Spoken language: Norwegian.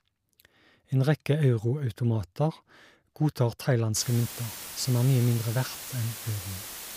En rekke euro-automater godtar thailandske mynter, som er mye mindre verdt enn euroen.